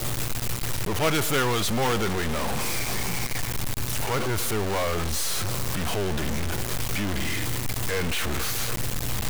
But what if there was more than we know? What if there was beholding beauty and truth?